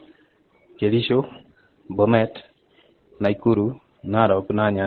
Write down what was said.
Kericho, Bomet, Nakuru, Narok na